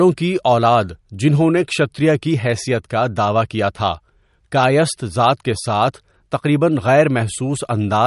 کی اولاد، جنہوں نے شتریا کی حیثیت کا دعویٰ کیا تھا، کائستھ ذات کے ساتھ 'تقریباً غیرمحسوس انداز